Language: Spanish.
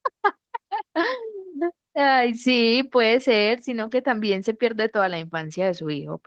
Ay, sí, puede ser, sino que también se pierde toda la infancia de su hijo,